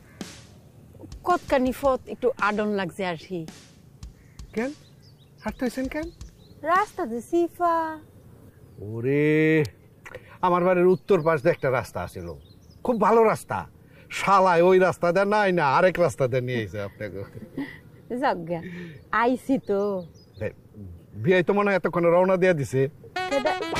কতখানি ফত একটু আডন লাগছে আর কি কেন হাঁটতে হয়েছেন কেন রাস্তা যে সিফা ওরে আমার বাড়ির উত্তর পাশ দিয়ে একটা রাস্তা আছিল খুব ভালো রাস্তা শালায় ওই রাস্তা দেন নাই না আরেক রাস্তা দিয়ে নিয়ে এসে আপনাকে যজ্ঞা তো বিয়ে তো মনে হয় এতক্ষণ রওনা দিয়ে দিছে